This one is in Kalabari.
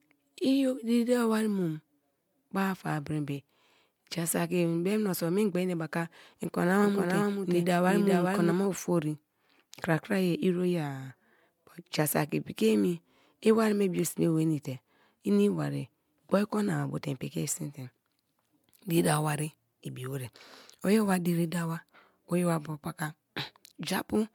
idiri da wari mu ba fa berenbe ja saki i menso mengba enebaka en kon nama mute en diri da wari mu kon nama ofori krakraye iroye-a kuma ja-a saki piki emi i wari be bio sme nweni te i nimi bare-e gboin kon nama bote en piki i sinte. Diri da wari ibi warari. O ye wa diri dawa, o ye bro paka, japu